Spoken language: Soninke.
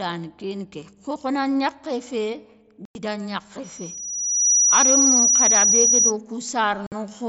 foulani ké ni ké khokhona gnakhé fé, guida gnakhé fé, a rémou nkhadi a bé gado kou sara no